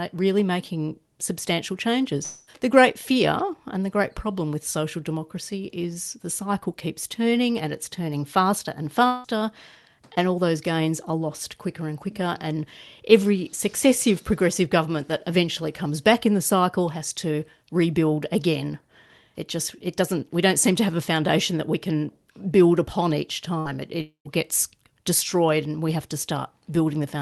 really making substantial changes. The great fear and the great problem with social democracy is the cycle keeps turning and it's turning faster and faster. And all those gains are lost quicker and quicker. And every successive progressive government that eventually comes back in the cycle has to rebuild again. It just, it doesn't, we don't seem to have a foundation that we can build upon each time. It, it gets destroyed and we have to start building the